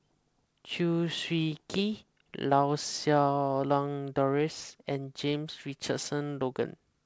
Chew Swee Kee Lau Siew Lang Doris and James Richardson Logan